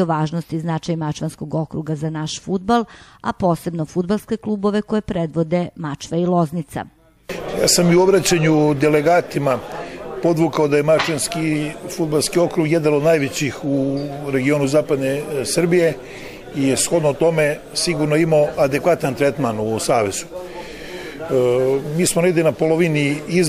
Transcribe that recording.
važnost i značaj Mačvanskog okruga za naš futbal, a posebno futbalske klubove koje predvode Mačva i Loznica. Ja sam i u obraćanju delegatima podvukao da je Mačvanski futbalski okrug jedan od najvećih u regionu zapadne Srbije i je shodno tome sigurno imao adekvatan tretman u Savezu. E, mi smo negde na polovini